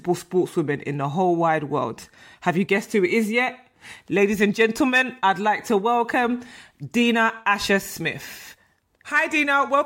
sportswoman in the whole wide world. Have you guessed who it is yet? Ladies and gentlemen, I'd like to welcome Dina Asher Smith. Hi, Dina. Welcome